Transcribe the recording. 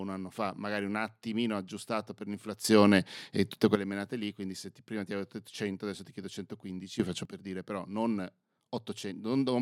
un anno fa, magari un attimino aggiustato per l'inflazione e tutte quelle menate lì, quindi se ti, prima ti avevo detto 100, adesso ti chiedo 115, faccio per dire, però non 800, non, dobbiamo